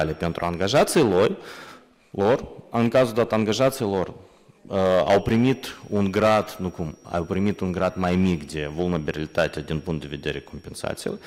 pentru angajații lor, lor în cazul dat angajații lor uh, au primit un grad, nu cum, au primit un grad mai mic de vulnerabilitate din punct de vedere compensațiilor,